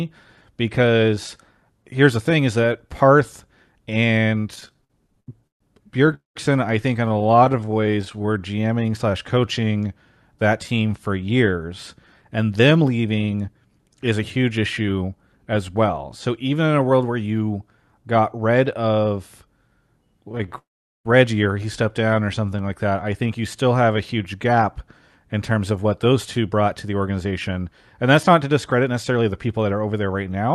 because here's the thing: is that Parth and Bjergsen, I think, in a lot of ways, were GMing slash coaching that team for years, and them leaving is a huge issue as well. So even in a world where you got rid of like Reggie or he stepped down or something like that, I think you still have a huge gap in terms of what those two brought to the organization. And that's not to discredit necessarily the people that are over there right now,